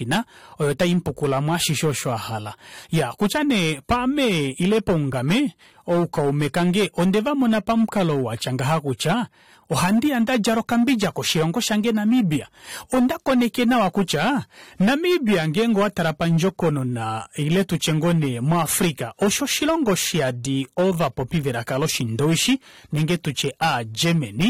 oyo taimupukulula ashishe osho ahala iyaa okutya nee kwaame ile paungame ookaume kange ondevamona pamukalo watya ngaha kutya ohandiya dadjala okambidja koshilongo shange namibia onda koneka nawa kutya namibia ngenge owatale pandjokonona ile tutye ngoo nee mu africa osho oshilongo osho oshilongo shiyadi ovapopi velaka loshindowishi nenge tutye aa germany